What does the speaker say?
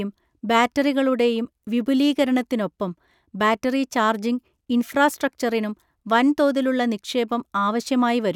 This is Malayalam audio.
ബാറ്ററികളുടെയും വിപുലീകരണത്തിനൊപ്പം ബാറ്ററി ചാർജിംഗ് ഇൻഫ്രാസ്ട്രക്ചറിനും വൻതോതിലുള്ള നിക്ഷേപം ആവശ്യമായി